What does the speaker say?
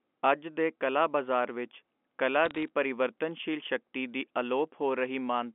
ਅੱਜ ਦੇ ਕਲਾ ਬਾਜ਼ਾਰ ਵਿੱਚ ਕਲਾ ਦੀ ਪਰਿਵਰਤਨਸ਼ੀਲ ਸ਼ਕਤੀ ਦੀ ਅਲੋਪ ਹੋ ਰਹੀ ਮਾਨਤਾ